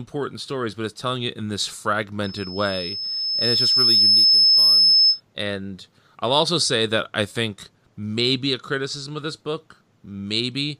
important stories, but it's telling it in this fragmented way. And it's just really unique and fun. And I'll also say that I think maybe a criticism of this book, maybe,